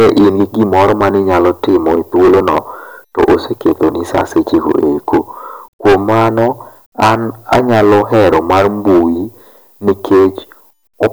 ne in gimoro mane inyalo timo e thuolono to oseketho ni saa seche go eko, kuom mano an anyalo hero mar mbui nikech